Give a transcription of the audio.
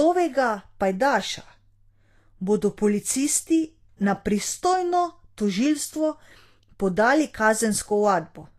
njegovega pajdaša bodo policisti na pristojno tožilstvo podali kazensko ovadbo.